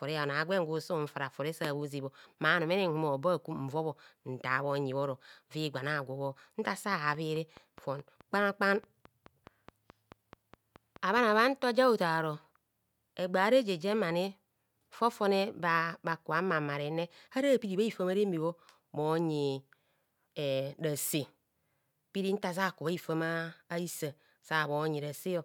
fore onor a’gwen gwun fora fore sa bho zebho. mma anumene nhumo hobo akum nuo bho ntar bhonyi bhoro. Vi gwan a’gwo ntasa a’vire ton kpan akpan a bhan abhan ntoja otaro egba rejr jem ani gofone ba bhakua bhamare ne ahara bha ku bha hi fam are me bho bhonyi e rase piri nfasa ku bha hifam a issa sa bhonyi rase